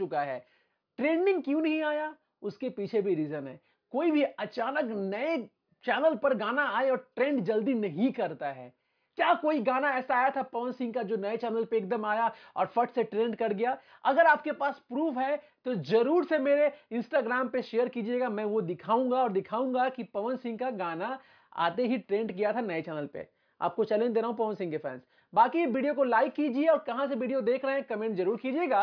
चुका है ट्रेंडिंग क्यों नहीं आया उसके पीछे भी रीजन है कोई भी अचानक नए चैनल पर गाना आए और ट्रेंड जल्दी नहीं करता है क्या कोई गाना ऐसा आया था पवन सिंह का जो नए चैनल पे एकदम आया और फट से ट्रेंड कर गया अगर आपके पास प्रूफ है तो जरूर से मेरे इंस्टाग्राम पे शेयर कीजिएगा मैं वो दिखाऊंगा और दिखाऊंगा कि पवन सिंह का गाना आते ही ट्रेंड किया था नए चैनल पे आपको चैलेंज दे रहा हूं पवन सिंह के फैंस बाकी वीडियो को लाइक कीजिए और कहां से वीडियो देख रहे हैं कमेंट जरूर कीजिएगा